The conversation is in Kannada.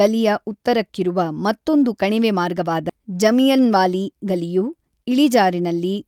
ಗಲಿಯ ಉತ್ತರಕ್ಕಿರುವ ಮತ್ತೊಂದು ಕಣಿವೆಮಾರ್ಗವಾದ ಜಮಿಯನ್ವಾಲಿ ಗಲಿಯು ಇಳಿಜಾರಿನಲ್ಲಿ